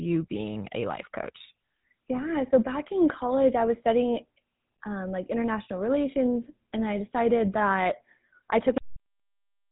you being a life coach? Yeah. So back in college, I was studying um, like international relations, and I decided that I took